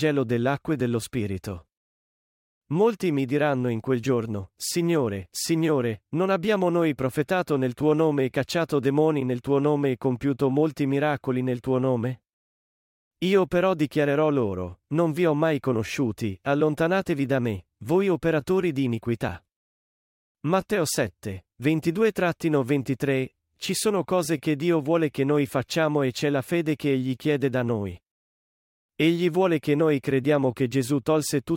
Vangelo dell'acqua e dello Spirito. Molti mi diranno in quel giorno, Signore, Signore, non abbiamo noi profetato nel tuo nome e cacciato demoni nel tuo nome e compiuto molti miracoli nel tuo nome? Io però dichiarerò loro, non vi ho mai conosciuti, allontanatevi da me, voi operatori di iniquità. Matteo 7, 22-23 ci sono cose che Dio vuole che noi facciamo e c'è la fede che Egli chiede da noi. Egli vuole che noi crediamo che Gesù tolse